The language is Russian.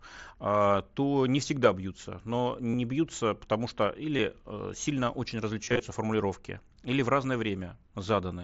э, то не всегда бьются. Но не бьются, потому что или э, сильно очень различаются формулировки – или в разное время заданы,